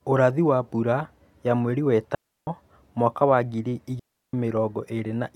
Ũrathi wa Mbura ya mweri we mwaka wa ngiri igĩrĩ mĩrongo ĩrĩ na